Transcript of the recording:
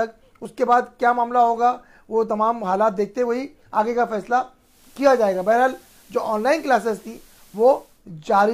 तक उसके बाद क्या मामला होगा वो तमाम हालात देखते हुए ही आगे का फैसला किया जाएगा बहरहाल जो ऑनलाइन क्लासेस थी वो जारी